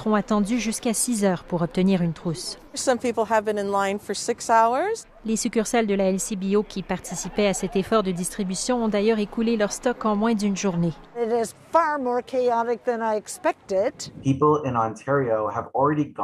ont attendu jusqu'à 6 heures pour obtenir une trousse. Some les succursales de la LCBO qui participaient à cet effort de distribution ont d'ailleurs écoulé leur stock en moins d'une journée. Les